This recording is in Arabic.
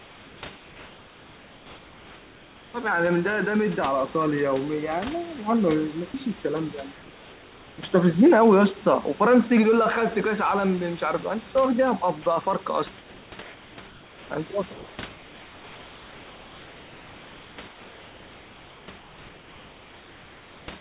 طب يعني من ده ده مد على ايطاليا وم... يعني يا عم مفيش الكلام ده يعني مستفزين قوي يا اسطى وفرنسا تيجي تقول لك خدت كاس عالم مش عارف انت واخدها بأف- بافارقه اصلا يعني